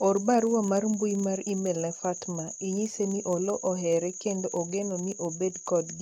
or barua mar mbui mar email ne Fatma inyise ni Oloo ohere kendo ogeno ni obedo kod